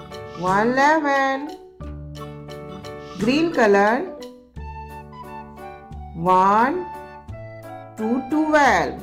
one eleven. Green color. One, two twelve.